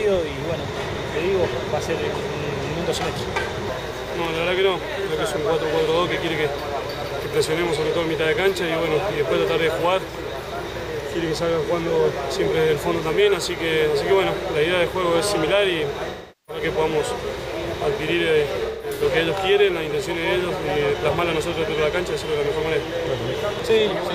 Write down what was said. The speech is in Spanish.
y bueno, te digo, va a ser un mundo semestre la verdad que no. Creo que es un 4-4-2 que quiere que, presionemos sobre todo en mitad de cancha y bueno, y después tratar de jugar. Quiere que salga jugando siempre del fondo también, así que, así que bueno, la idea del juego es similar y que podamos adquirir eh, eh, lo que ellos quieren, las intenciones de ellos y plasmar a nosotros dentro de la cancha, ser de la mejor manera. Sí,